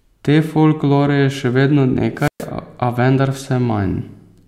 Te folklore je še vedno nekaj, a vendar vse manj.